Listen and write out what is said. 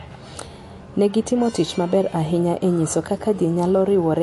Ne gitimo tich maber ahinya e nyiso kaka ji nyalo riwore